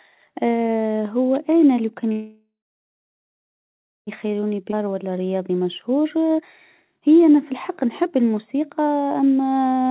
اه هو انا راني صغير الموسيقى يعني هاكا واحد عندو شوية صوته مليح اما الراس معاه وانا ما نعرف نرسم وما نحبش نرسم صح نحب الصور الله غالب راه الماهد